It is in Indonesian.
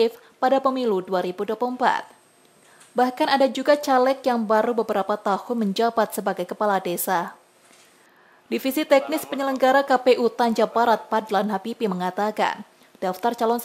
pada pemilu 2024. Bahkan ada juga caleg yang baru beberapa tahun menjabat sebagai kepala desa. Divisi Teknis Penyelenggara KPU Tanja Barat Padlan Habibi mengatakan, Daftar calon